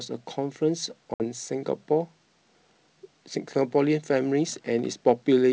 a conference on Singapor Singaporean families and its population